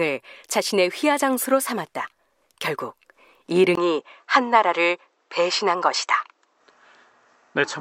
자신의 휘하장수로 삼았다. 결국 이릉이 한나라를 배신한 것이다. 네,